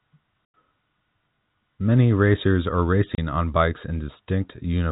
Many racers are racing on bikes in distinct